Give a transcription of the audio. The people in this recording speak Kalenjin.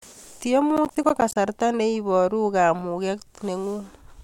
Tiemutik ko kasarta ne iporu kamuket nengung